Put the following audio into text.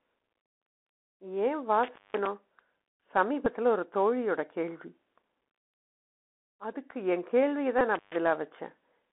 ஏன் வாசிக்கணும் சமீபத்தில் ஒரு தோழியோட கேள்வி அதுக்கு என் கேள்வியை தான் பதிலாக வச்சேன்